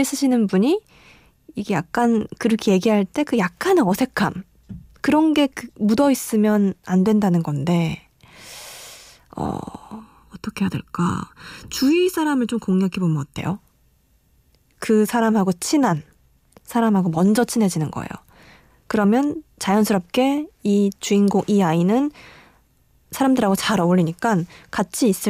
쓰시는 분이 이게 약간 그렇게 얘기할 때 그 약간의 어색함 그런 게 그, 묻어 있으면 안 된다는 건데 어, 어떻게 해야 될까? 주위 사람을 좀 공략해 보면 어때요? 그 사람하고 친한 사람하고 먼저 친해지는 거예요. 그러면 자연스럽게 이 주인공 이 아이는 사람들하고 잘 어울리니까 같이 있을